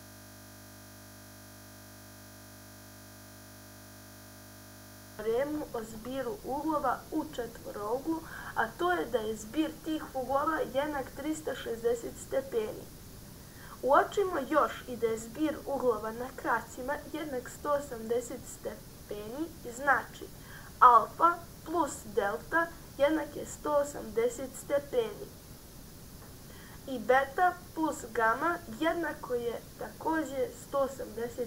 teoremu o zbiru uglova u četvoroglu, a to je da je zbir tih uglova jednak 360 stepeni. Uočimo još i da je zbir uglova na kracima jednak 180 stepeni, znači alfa plus delta jednak je 180 stepeni i beta plus gamma jednako je takođe 180